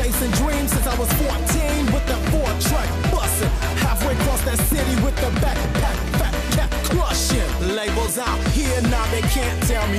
Chasing dreams since I was 14 with the four-track bussin'. Halfway across that city with the backpack, fat cat crushing. Labels out here, now they can't tell me